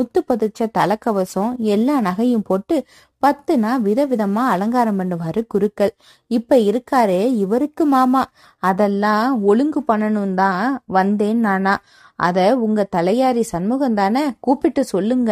முத்து பதிச்ச தலைக்கவசம் எல்லா நகையும் போட்டு பத்துனா விதவிதமா அலங்காரம் பண்ணுவாரு குருக்கள் இப்ப இருக்காரே இவருக்கு மாமா அதெல்லாம் ஒழுங்கு பண்ணணும் தான் வந்தேன் நானா அதை உங்க தலையாரி சண்முகம் தானே கூப்பிட்டு சொல்லுங்கன்னு